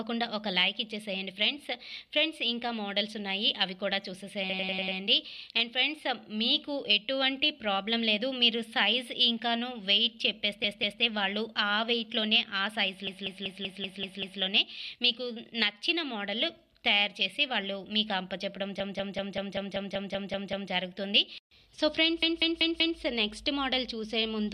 తప్పకుండా ఒక లైక్ ఇచ్చేసేయండి ఫ్రెండ్స్ ఫ్రెండ్స్ ఇంకా మోడల్స్ ఉన్నాయి అవి కూడా చూసేసేయండి అండ్ ఫ్రెండ్స్ మీకు ఎటువంటి ప్రాబ్లం లేదు మీరు సైజ్ ఇంకాను వెయిట్ చెప్పేస్తే వాళ్ళు ఆ వెయిట్లోనే ఆ సైజులోనే మీకు నచ్చిన మోడల్ తయారు చేసి వాళ్ళు మీకు అంపచెప్పడం జరుగుతుంది సో ఫ్రెండ్స్ నెక్స్ట్ మోడల్ చూసే ముందు